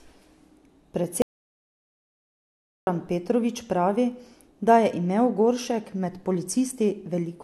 Predsednik Zoran Petrovič pravi, da je imel Goršek med policisti veliko